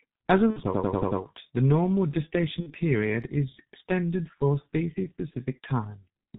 As a result, the normal gestation period is extended for a species-specific time.